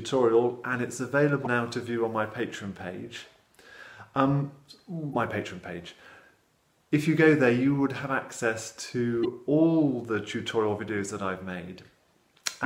tutorial and it's available now to view on my Patreon page. Um, my Patreon page. If you go there, you would have access to all the tutorial videos that I've made.